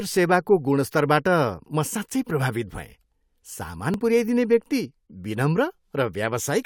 सेवाको गुणस्तरबाट म साँच्चै प्रभावित भएँ। सामान पुऱ्याइदिने व्यक्ति विनम्र र व्यावसायिक